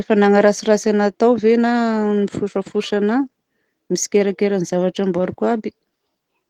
efa nanaratsy anahy tao ve na nifosafosa anahy nitsikerakera ny zavatra amboariko aby.